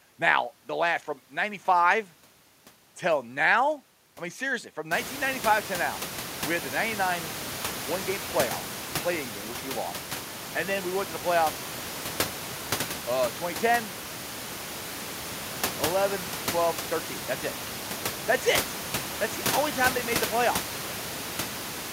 Now, the last from 95 till now, I mean, seriously, from 1995 to now, we had the 99 one game playoff, playing game, which we lost. And then we went to the playoffs uh, 2010, 11, 12, 13. That's it. That's it. That's the only time they made the playoffs.